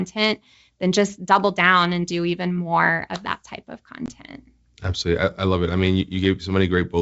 content then just double down and do even more of that type of content. Absolutely. I, I love it. I mean, you, you, gave so many great